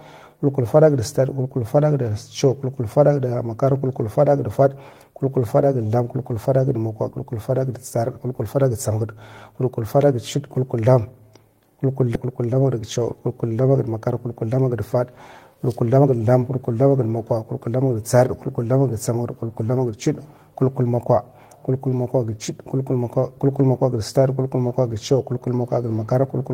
kulkul fada gida stad, kulkul fada gida chaw, kulkul fada gida makar, kulkul fada gida fad, kulkul fada gida zlam, kulkul fada gida mokwa, kulkul fada gida tsarrd, kulkul fada gida tsamakid, kulkul fada gida chudè, kulkul zlam. kulkul kulkul zlam gida chaw. kulkul zlam gida makar, kulkul zlam gida fad. kulkul zlam gida zlam, kulkul zlam gida mokwa, kulkul zlam gida tsarrd, kulkul zlam gida tsamaki, kulkul zlam gida chudè, kulkul mokwa. kulkul mokwa gida chudè, kulkul mokwa gida stad. kulkul mokwa gida chaw, kulkul mokwa gida makar. kulkul